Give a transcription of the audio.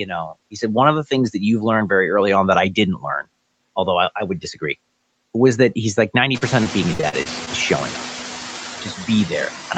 know, he said, one of the things that you've learned very early on that I didn't learn, although I, I would disagree, was that he's like 90% of being a dad is, is showing up. Just be there. And